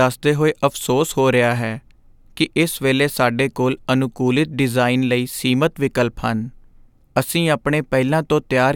ਦੱਸਦੇ ਹੋਏ ਅਫ਼ਸੋਸ ਹੋ ਰਿਹਾ ਹੈ ਕਿ ਇਸ ਵੇਲੇ ਸਾਡੇ ਕੋਲ ਅਨੁਕੂਲਿਤ ਡਿਜ਼ਾਈਨ ਲਈ ਸੀਮਤ ਵਿਕਲਪ ਹਨ। ਅਸੀਂ ਆਪਣੇ ਪਹਿਲਾਂ ਤੋਂ ਤਿਆਰ